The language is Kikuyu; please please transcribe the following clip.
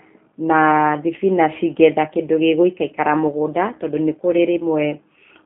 na thibinaci, ngetha kĩndũ gĩgũikaikara mũgũnda tondũ nĩ kũrĩ rĩmwe